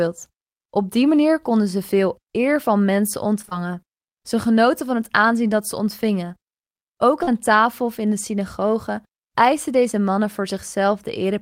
Op die manier konden ze veel eer van mensen ontvangen. Ze genoten van het aanzien dat ze ontvingen. Ook aan tafel of in de synagoge eisten deze mannen voor zichzelf de